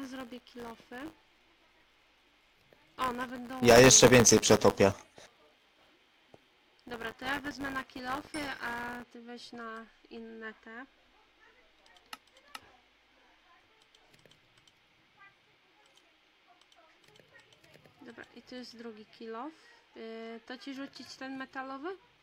zrobię kilofy. O, nawet do. Ja jeszcze więcej przetopię. Dobra, to ja wezmę na kilofy, a ty weź na inne te. Dobra, i to jest drugi kilof. Y, to ci rzucić ten metalowy?